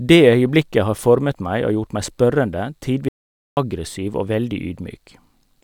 Det øyeblikket har formet meg og gjort meg spørrende, tidvis aggressiv og veldig ydmyk.